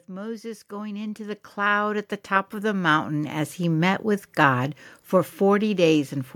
Moses going into the cloud at the top of the mountain as he met with God for 40 days and